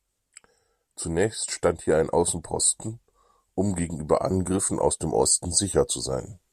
Zunächst stand hier ein Außenposten, um gegenüber Angriffen aus dem Osten sicher zu sein.